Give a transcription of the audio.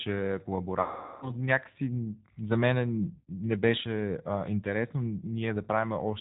беше колаборацията, някакси за мен не беше а, интересно ние да правим още